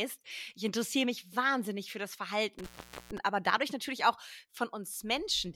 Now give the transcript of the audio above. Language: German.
ich interessiere mich wahnsinnig für das Verhalten aber dadurch natürlich auch von uns Menschen,